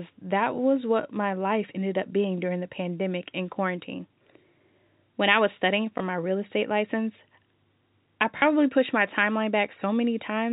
that was what my life ended up being during the pandemic and quarantine. When I was studying for my real estate license, I probably pushed my timeline back so many times,